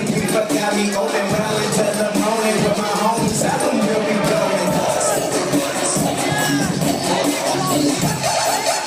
you fuck got me open,